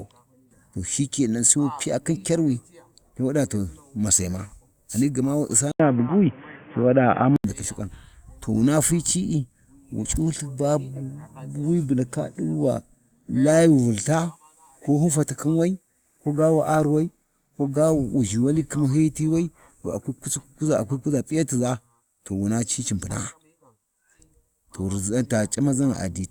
shikenan Sai wu piya khin Karwi wu ɗa to masaima, ghani gma Ussaini gha bugywu, wa ɗa aa mun ghi ndaki Lthakin to wuna tic’i wu C’ulthi, babu wi bu ndaka ɗuba layu vulha, hyin fati khin wai, ko wu ari wai, koga wu zhi wali khimahyiyiyu ti wai, bu a kwi kuza p’iyatiʒa, to wuna ci cu mbunaa, to riʒan ta C’amaʒun aditi’i